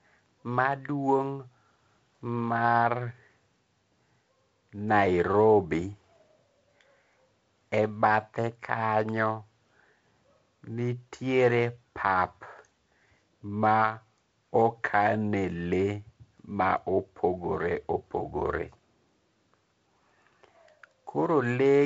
maduong' mar Nairobi, e bathe kanyo nitiere pap ma okane lee ma opogore opogore, koro lee